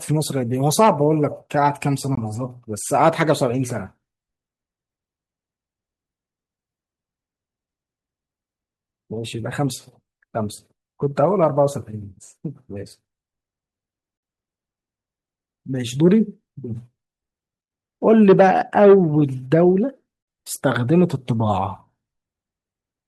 في مصر قد ايه؟ هو صعب اقول لك قعد كام سنه بالظبط بس قعد حاجه و70 سنه ماشي يبقى خمسه خمسه كنت هقول 74 بس. ماشي ماشي دوري قول لي بقى اول دوله استخدمت الطباعه